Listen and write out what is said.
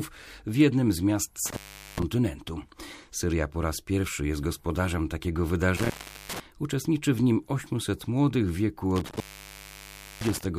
w jednym z miast Kontynentu. Syria po raz pierwszy jest gospodarzem takiego wydarzenia. Uczestniczy w nim 800 młodych w wieku 25